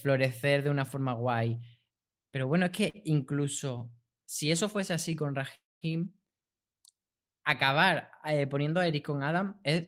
florecer de una forma guay. Pero bueno, es que incluso si eso fuese así con Rahim, acabar eh, poniendo a Eric con Adam es